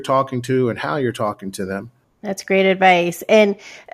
talking to and how you're talking to them. That's great advice. And